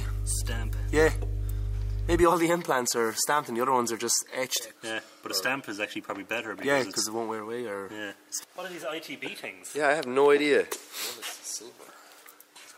Stamp. Yeah. Maybe all the implants are stamped and the other ones are just etched. Yeah, but a stamp is actually probably better. Because yeah, because it won't wear away. Or yeah. What are these ITB things? Yeah, I have no idea. What oh, is silver? It's